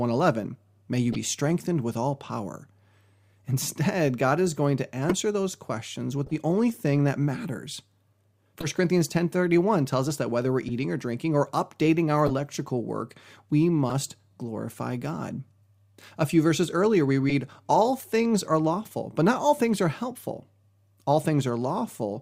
1:11. May you be strengthened with all power. Instead, God is going to answer those questions with the only thing that matters. 1 Corinthians 10:31 tells us that whether we're eating or drinking or updating our electrical work, we must glorify God. A few verses earlier, we read, All things are lawful, but not all things are helpful. All things are lawful,